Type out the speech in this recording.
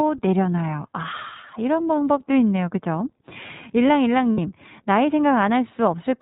내려놔요. 아, 이런 방법도 있네요. 그죠? 일랑일랑님, 나이 생각 안 할 수 없을